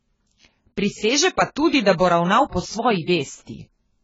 Priseže pa tudi, da bo ravnal po svoji vesti.